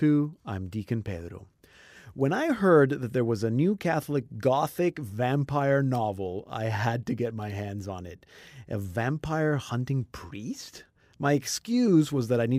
2. I'm Deacon Pedro. When I heard that there was a new Catholic Gothic vampire novel, I had to get my hands on it. A vampire hunting priest? My excuse was that I